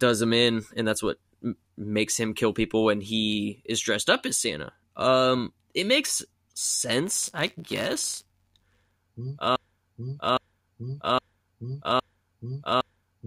does him in, and that's what makes him kill people. when he is dressed up as Santa. Um, it makes sense, I guess. Hmm. Um,